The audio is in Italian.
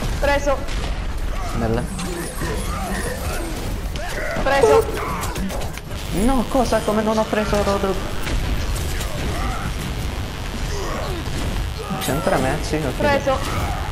Preso. Bella. Preso. No, cosa? Come non ho preso Rodolfo? c'è tre mezzi? Okay. Preso.